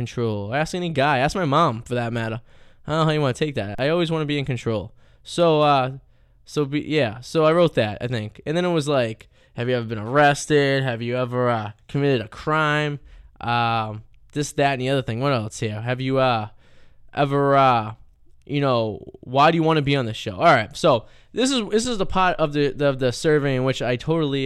control. Ask any guy. Ask my mom, for that matter. I don't know how you want to take that. I always want to be in control. So, uh, so be, yeah. So I wrote that I think, and then it was like, have you ever been arrested? Have you ever uh, committed a crime? Um, this, that, and the other thing. What else here? Have you uh, ever? Uh, you know, why do you want to be on the show? All right, so this is this is the part of the the, the survey in which I totally